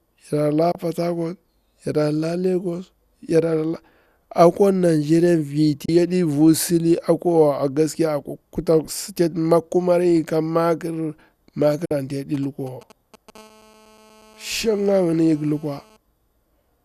yora laa port harcout, ya laa lagos, yara la akwa nigeria viti yaɗi vu siliwa a kwawa a gaskiya akwa state makumari ka maƙir, maƙir anti yeɗi liklwa wa, shangha ngini ik lukwa,